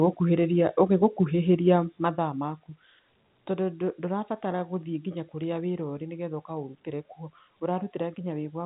ũgĩgũkuhĩrĩria ũgĩgũkuhĩhĩria mathaa maku. Tondũ ndũrabatara gũthiĩ nginya kũrĩa wĩra ũrĩ nĩgetha ũkaũrutĩre kuo, ũrarutĩra nginya wĩ gwaku